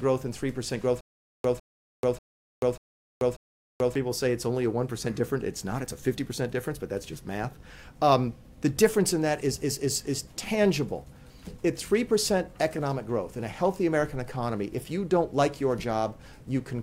growth and 3% growth people say it's only a 1% difference. It's not, it's a 50% difference, but that's just math. Um, the difference in that is, is, is, is tangible. At 3% economic growth in a healthy American economy, if you don't like your job, you can